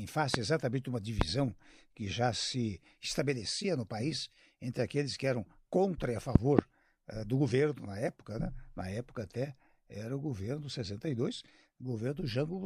face exatamente de uma divisão que já se estabelecia no país entre aqueles que eram contra e a favor uh, do governo na época, né? na época até era o governo 62, governo Jango